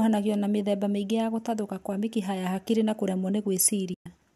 ũkuruhanagio na mĩthemba mĩingĩ ya gũtathũka kwa mĩkiha ya hakiri na kũremwo nĩ gwĩciria